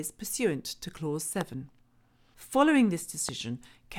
pursuant to Clause 7. Following this decision,